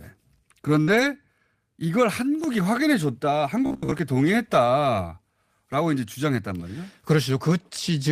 그런데 이걸 한국이 확인해 줬다. 한국도 그렇게 동의했다. 라고 이제 주장했단 말이에요. 그렇죠. 그것이